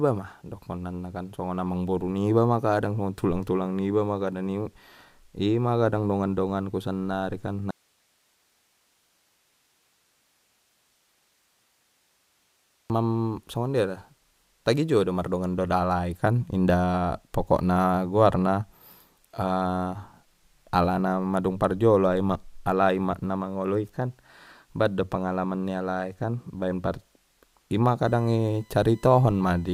ma dokonan na songon amangboru niba ma kadang songon tulang-tulang niba ma kan ima kadang dongan-donganku sannari mam-songon jia do tagi juo do mardongan dot alai kan inda pokokna goarna alana madung parjolo aima alaima na mangoloi kan bat do pangalaman ni alaikan baen par ima kadang i caritohon ma